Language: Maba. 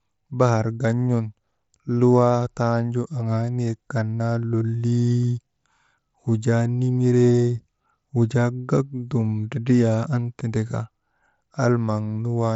bahar gan̰nun luwaa taanu ju aŋa niyek kan naa lollii, wujaa nimiree, wujaa gak dum dridriyaa an tindaka almaŋ